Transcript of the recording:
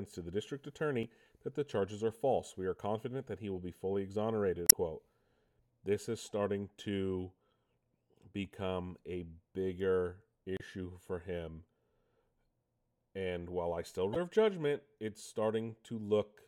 to the district attorney that the charges are false. We are confident that he will be fully exonerated, unquote. This is starting to become a bigger issue for him. And while I still reserve judgment, it's starting to look